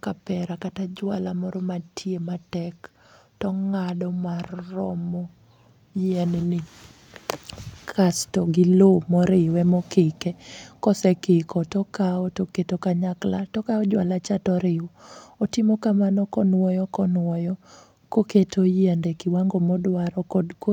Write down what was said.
kapera kata jwala moro mantie matek tong'ado maromo yienni kasto gi lo moriwe mokike kosekiko tokawo toketo kanyakla tokawo jwalacha toriwo. Otimo kamano konuoyo konuoyo koketo yiende kiwango modwaro kod